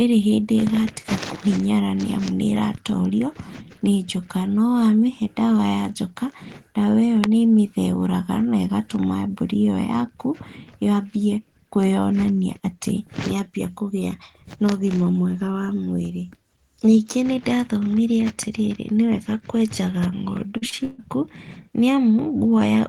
ndĩrĩ hĩndĩ ĩgatiga kũhinyara, nĩ amu nĩ ĩratoorio nĩ njoka. No wa mĩhe ndawa ya njoka, ndawa ĩyo nĩ ĩmĩtheũraga na ĩgatũma mbũri ĩyo yaku yaambie kwĩonania atĩ nĩ yambia kũgĩa na ũgima mwega wa mwĩrĩ. Ningĩ nĩ ndathomire atĩ rĩrĩ, nĩ wega kũenjaga ng'ondu ciaku, nĩ amu, gũoya